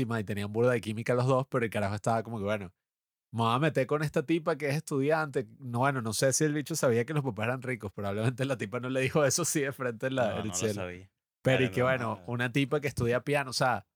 y tenían burda de química los dos, pero el carajo estaba como que, bueno, me voy a meter con esta tipa que es estudiante. No, bueno, no sé si el bicho sabía que los papás eran ricos, probablemente la tipa no le dijo eso sí de frente en la, no, sabía. Pero y que, bueno, una tipa que estudia piano, o sea,